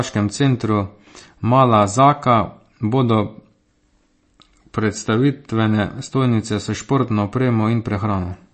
centru Mala Zaka bodo predstavitvene stojnice s športno opremo in prehrano.